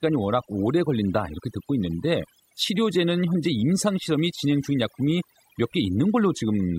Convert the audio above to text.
시간이 워낙 오래 걸린다 이렇게 듣고 있는데 치료제는 현재 임상 실험이 진행 중인 약품이 몇 개 있는 걸로 지금